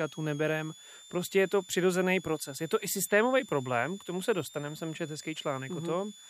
tu neberem. Prostě je to přirozený proces. Je to i systémový problém, k tomu se dostaneme, jsem četl hezký článek mm-hmm. o mhm. tom,